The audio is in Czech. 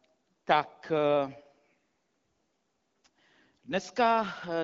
tak eh, dneska, eh,